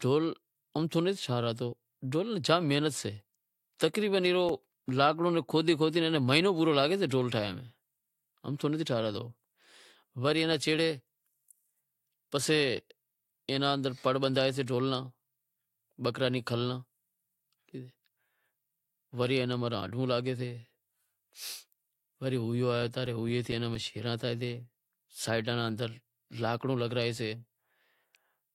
ڈھول جام محنت سیں ٹھواراتو، تقریبن پورو مہینو لاگسے، ایم نائیں ٹھراوتو پسے ایئے ناں سیڑے پسے اے ناں پڑ بدہاوسے ڈھول ناں باکرے ری کھل ناں، وری راڈوں لاگیسیں، وری سائیڈاں رے اندر لاکڑو لگرائیسے،